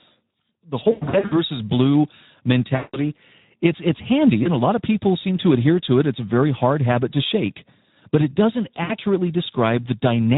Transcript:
The whole red versus blue mentality, it's, it's handy, and a lot of people seem to adhere to it. It's a very hard habit to shake but it doesn't accurately describe the dynamic